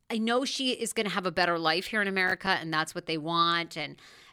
I know she is going to have a better life here in America, and that's what they want, and